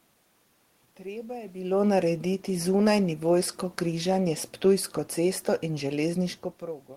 Treba je bilo narediti zunajnivojsko križanje s Ptujsko cesto in železniško progo.